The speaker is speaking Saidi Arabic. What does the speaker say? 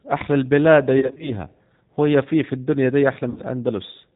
أحلى البلاد أياميها، وهو في الدنيا دية أحلى الأدندلس